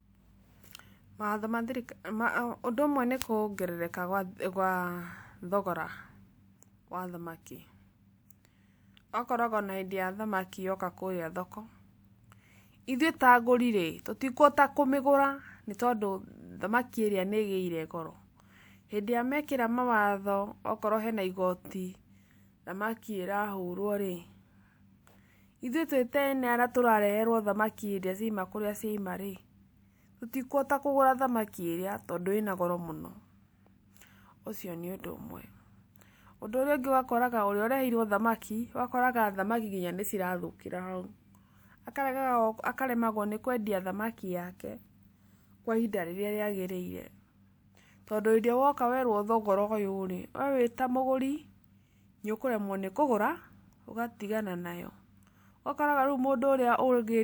Mawatho ma thirikari, ũndu umwe ni kuongerereka kwa thogora wa thamaki ,akoragwo na endia a thamaki moka kũria thoko, ithuĩ ta agũri-rĩ tũtikuhota kũmĩgũra tondũ thamaki ĩrĩa nĩ ĩgĩire goro, hĩndĩ ĩrĩa mekĩra mawatho okorwo he na igotĩ thamaki ĩrahũrwo-rĩ iĩthũi twĩ arĩa marareherwoo thamaki hĩndĩ ciauma kũrĩa cĩima-rĩ tũtikũhota kũgũra thamaki iyo tondũ ĩna goro mũno, ũcio nĩ ũndũ ũmwe. Ũndũ ũrĩa ũngĩ ũgakora ũrĩa ũrehire thamaki ũgakora nginya thamaki nĩcirathũkĩra hau, akaremagwo nĩ kwendia thamaki yake kwa ihinda rĩrĩa rĩagĩrĩire tondũ rĩrĩa woka werwo thogora ũũ we wĩta mũgũri nĩũkũremwo kũgũra ũgatigana nayo, ũgakora mundu ũria